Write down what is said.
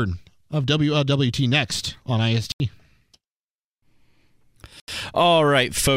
of WLWT next on IST. All right, folks.